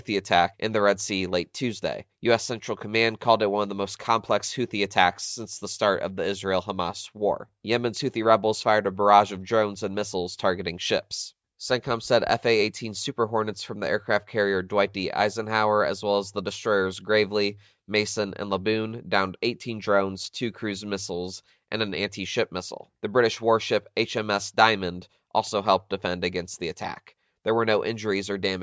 attack in the Red Sea late Tuesday. U.S. Central Command called it one of the most complex Houthi attacks since the start of the Israel Hamas war. Yemen's Houthi rebels fired a barrage of drones and missiles targeting ships. CENTCOM said FA 18 Super Hornets from the aircraft carrier Dwight D. Eisenhower, as well as the destroyers Gravely, Mason, and Laboon, downed 18 drones, two cruise missiles, and an anti ship missile. The British warship HMS Diamond also helped defend against the attack. There were no injuries or damage